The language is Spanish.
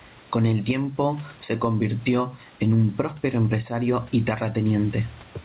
Con el tiempo se convirtió en un próspero empresario y terrateniente.